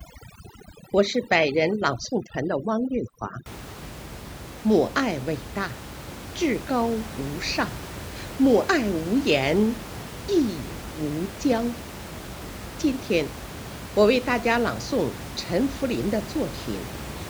我是百人朗诵团的汪运华。母爱伟大，至高无上，母爱无言亦无疆。今天我为大家朗诵陈福林的作品《